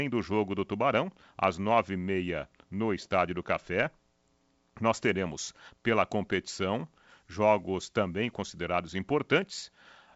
do jogo do Tubarão, às nove e meia no Estádio do Café, nós teremos pela competição jogos também considerados importantes.